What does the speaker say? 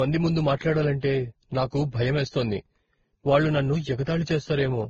మంది ముందు మాట్లాడాలంటే నాకు భయమేస్తోంది. వాళ్ళు నన్ను ఎగతాళి చేస్తారేమో.